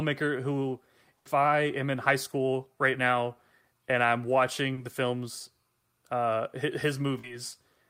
filmmaker who if I am in high school right now and I'm watching the films, uh, his movies,